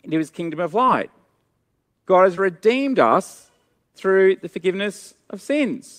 into his kingdom of light. God has redeemed us through the forgiveness of sins.